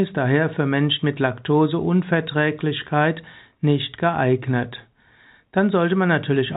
ist daher für Menschen mit Laktoseunverträglichkeit nicht geeignet. Dann sollte man natürlich